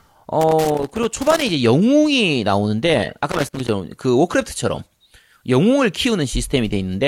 어 그리고 초반에 이제 영웅이 나오는데 아까 말씀드린 것처럼 그 워크래프트처럼 영웅을 키우는 시스템이 돼 있는데